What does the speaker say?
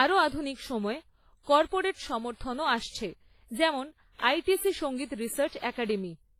আরও আধুনিক সময়ে, কর্পোরেট সমর্থনও আসছে, যেমন আইটিসি সঙ্গীত রিসার্চ অ্যাকাডেমি।